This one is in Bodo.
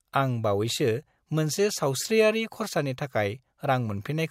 आं बावैसो मोनसे सावस्रियारि खर्सानि थाखाय रां मोनफिन्नायखौ